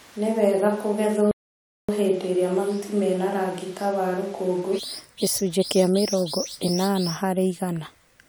nĩmwega kũgethwo hĩndĩ ĩrĩa mahuti mena rangi ta wa rũkũngũ gĩcunjĩ kĩa mĩrongo ĩnana harĩ igana.